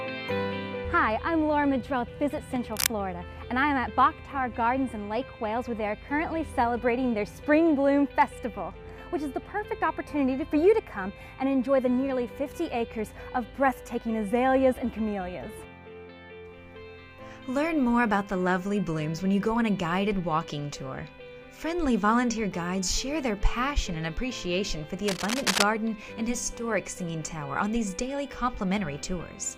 Hi, I'm Laura Madrell with Visit Central Florida, and I am at Tower Gardens in Lake Wales where they are currently celebrating their Spring Bloom Festival, which is the perfect opportunity for you to come and enjoy the nearly 50 acres of breathtaking azaleas and camellias. Learn more about the lovely blooms when you go on a guided walking tour. Friendly volunteer guides share their passion and appreciation for the abundant garden and historic singing tower on these daily complimentary tours.